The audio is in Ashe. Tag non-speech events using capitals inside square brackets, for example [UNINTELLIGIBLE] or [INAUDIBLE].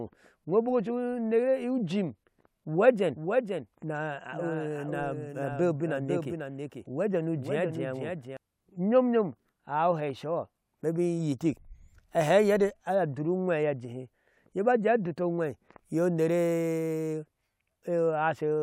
wobukusa nere ujim whejen na [UNINTELLIGIBLE] na beabinne neke uwejen nojea jeanwo, yomyom ahaihei sohu me yinyittik aheye ati ador uweye ajehe yebajea adotto owei ye unere a a haso